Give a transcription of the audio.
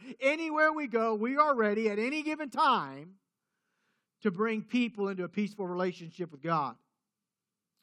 Anywhere we go, we are ready at any given time to bring people into a peaceful relationship with God.